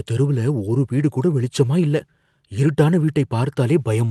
தெருவுல ஒரு வீடு கூட வெளிச்சமா இல்ல. இருட்டான வீட்டை பார்த்தாலே பயமா